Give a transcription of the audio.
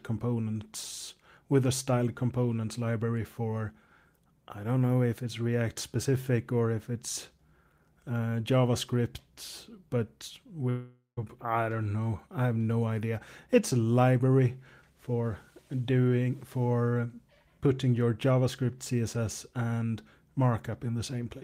components with a styled components library for I don't know if it's React specific or if it's uh, JavaScript, but with comp- I don't know. I have no idea. It's a library for doing for putting your JavaScript, CSS, and markup in the same